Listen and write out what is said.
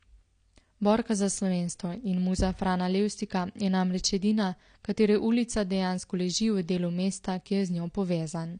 Borka za slovenstvo in muza Frana Levstika je namreč edina, katere ulica dejansko leži v delu mesta, ki je z njo povezan.